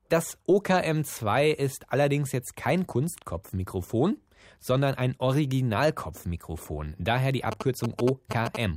Das OKM2 ist allerdings jetzt kein Kunstkopfmikrofon, sondern ein Originalkopfmikrofon. Daher die Abkürzung OKM,